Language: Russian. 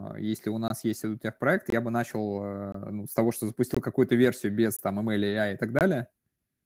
если у нас есть EduTech проект, я бы начал э, ну, с того, что запустил какую-то версию без там ML, AI и так далее,